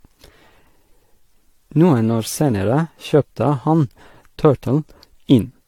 Noen år senere kjøpte han Turtle Inn.